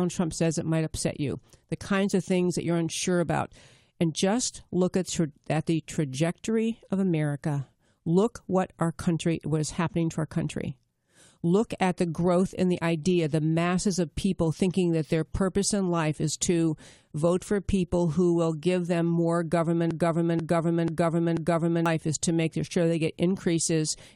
Trump says that might upset you, the kinds of things that you're unsure about, and just look at, tra- at the trajectory of America. Look what our country, was happening to our country. Look at the growth in the idea, the masses of people thinking that their purpose in life is to vote for people who will give them more government life is to make sure they get increases